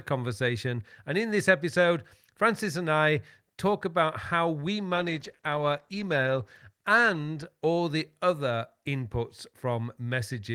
conversation. And in this episode, Francis and I talk about how we manage our email and all the other inputs from messages